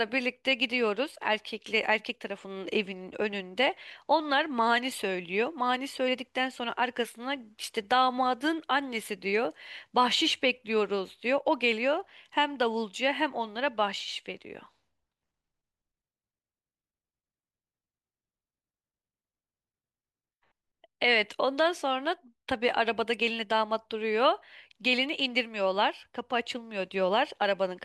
birlikte gidiyoruz erkekli erkek tarafının evinin önünde. Onlar mani söylüyor. Mani söyledikten sonra arkasına işte damadın annesi diyor. Bahşiş bekliyoruz diyor. O geliyor hem davulcuya hem onlara bahşiş veriyor. Evet, ondan sonra tabii arabada gelinle damat duruyor. Gelini indirmiyorlar. Kapı açılmıyor diyorlar arabanın